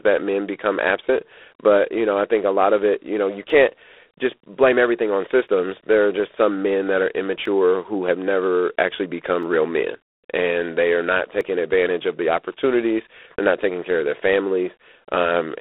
that men become absent. But, you know, I think a lot of it, you know, you can't just blame everything on systems. There are just some men that are immature who have never actually become real men. And they are not taking advantage of the opportunities. They're not taking care of their families, um,